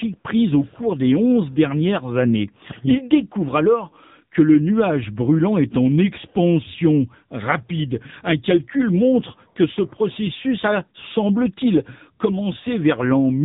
prises au cours des onze dernières années. Il découvre alors que le nuage brûlant est en expansion rapide. Un calcul montre que ce processus a, semble-t-il, commencé vers l'an